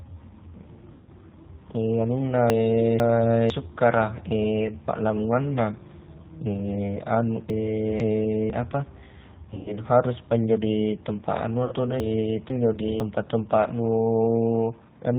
anunna sukkara pa lamonganna, anu apa haruspa injo di tempat anua todo injo di tempat-tempat nu